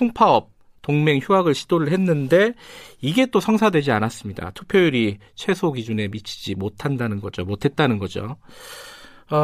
총파업 동맹 휴학을 시도를 했는데 이게 또 성사되지 않았습니다. 투표율이 최소 기준에 미치지 못한다는 거죠. 못했다는 거죠.